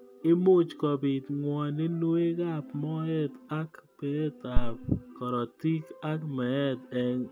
Imuch kobit ngwaninwek ab moet ak beet ab karotik ak meet eng